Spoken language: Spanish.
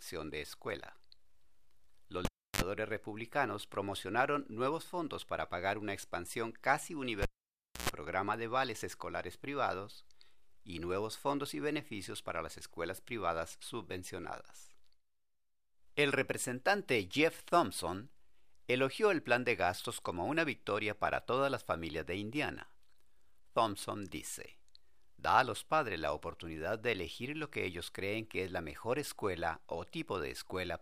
elección de escuela. Los legisladores republicanos promocionaron nuevos fondos para pagar una expansión casi universal programa de vales escolares privados, y nuevos fondos y beneficios para las escuelas privadas subvencionadas. El representante Jeff Thompson elogió el plan de gastos como una victoria para todas las familias de Indiana. Thompson dice, da a los padres la oportunidad de elegir lo que ellos creen que es la mejor escuela o tipo de escuela